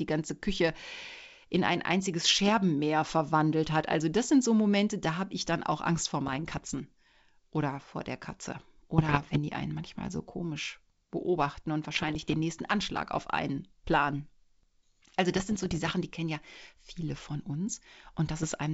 die ganze Küche in ein einziges Scherbenmeer verwandelt hat. Also das sind so Momente, da habe ich dann auch Angst vor meinen Katzen oder vor der Katze. Oder wenn die einen manchmal so komisch beobachten und wahrscheinlich den nächsten Anschlag auf einen planen. Also das sind so die Sachen, die kennen ja viele von uns und dass es einem